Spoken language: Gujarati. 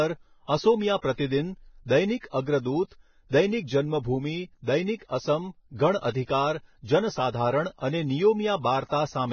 અસોમિયા પ્રતિદિન, દૈનિક અગ્રદૂત, દૈનિક જન્મભૂમિ, દૈનિક અસમ, ગણ અધિકાર, જનસાધારણ અને નિયોમિયા બાર્તા સામેલ